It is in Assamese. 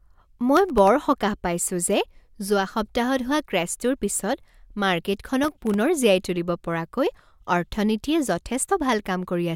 মই বৰ সকাহ পাইছো যে যোৱা সপ্তাহত হোৱা ক্ৰেশ্বটোৰ পিছত মাৰ্কেটখনক পুনৰ জীয়াই তুলিব পৰাকৈ অৰ্থনীতিয়ে যথেষ্ট ভাল কাম কৰি